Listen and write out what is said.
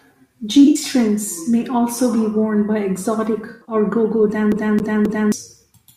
G-strings may also be worn by exotic or go-go dancers.